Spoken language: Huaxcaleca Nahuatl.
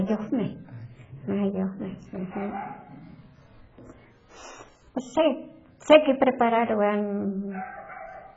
ayohmeh, ayohmeh, pues se sekiprepararowa n